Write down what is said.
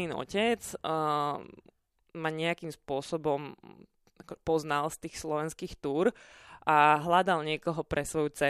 otec uh, ma nejakým spôsobom poznal z tých slovenských túr a hľadal niekoho pre svoju